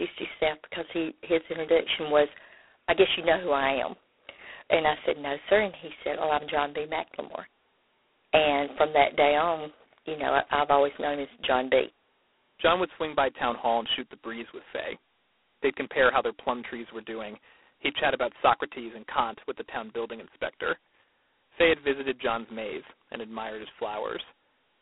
himself because he his introduction was, I guess you know who I am. And I said, No, sir. And he said, Well, I'm John B. McLemore. And from that day on, you know, I, I've always known him as John B. John would swing by town hall and shoot the breeze with Faye. They'd compare how their plum trees were doing. He'd chat about Socrates and Kant with the town building inspector. Faye had visited John's maze and admired his flowers.